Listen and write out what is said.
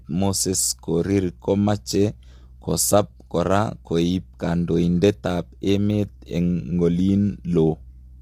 Moses korir komache kosap kora koip kandoitet ap emet en ngolin lo